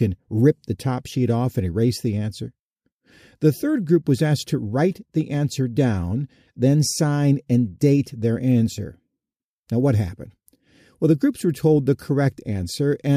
can rip the top sheet off and erase the answer. The third group was asked to write the answer down, then sign and date their answer. Now, what happened? Well, the groups were told the correct answer, and